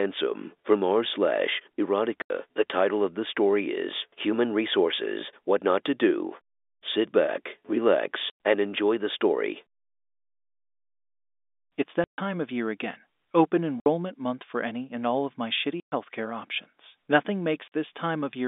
Handsome from r slash erotica. The title of the story is Human Resources, What Not to Do. Sit back, relax, and enjoy the story. It's that time of year again. Open enrollment month for any and all of my shitty healthcare options. Nothing makes this time of year